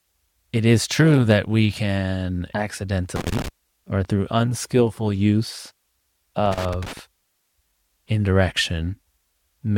It is true that we can accidentally or through unskillful use of indirection make